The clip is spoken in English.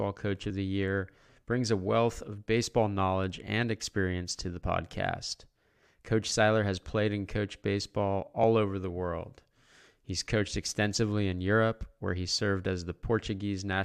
Coach of the Year brings a wealth of baseball knowledge and experience to the podcast. Coach Seiler has played and coached baseball all over the world. He's coached extensively in Europe, where he served as the Portuguese